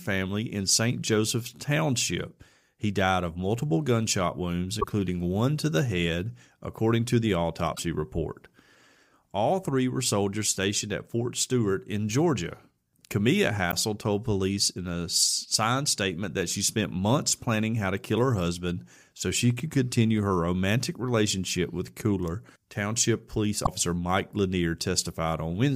family in St. Joseph's Township. He died of multiple gunshot wounds, including one to the head, according to the autopsy report. All three were soldiers stationed at Fort Stewart in Georgia. Camilla Hassel told police in a signed statement that she spent months planning how to kill her husband so she could continue her romantic relationship with Cooler. Township police officer Mike Lanier testified on